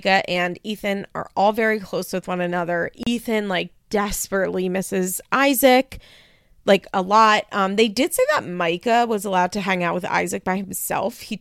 Micah and Ethan are all very close with one another. Ethan, like, desperately misses Isaac, like, a lot. Um, they did say that Micah was allowed to hang out with Isaac by himself. He